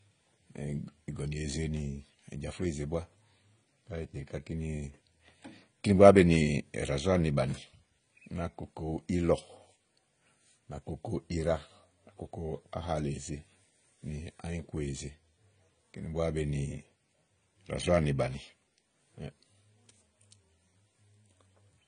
ìgɔ̀nìèze nì ìjàfó èze búá ètè ká kíni, kíni búá be nì ràzúàr ni bàni, à nàáa koko ílɔ̀, à nà koko iɖa, à nà koko áhà lèe èze nì ányikuèze kínì búá be nì ràzúàr ni bàni.